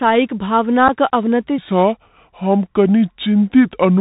भावना क अवनति सँ हम कनि चिन्तित